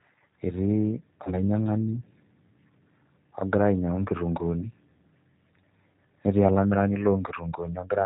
etii olainyiang'ani ogira ainyiang'u nkitunkuuni netii olamirani loonkitunkuuni ogira